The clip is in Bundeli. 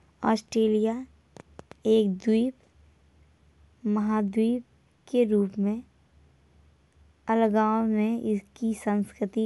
ऑस्ट्रेलिया एक द्वीप महाद्वीप के रूप में अलगाव में इसकी संस्कृति।